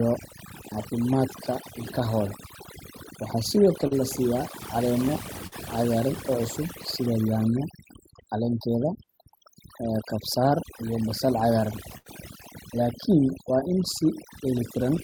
caafimaadka ilkahooda. Waxaa sidoo kale la siiyaa caleemo cagaaran oo cusub sida yaanyo caleenkeeda, kabsar, iyo basal cagaaran, laakiin waa in si dheellitiran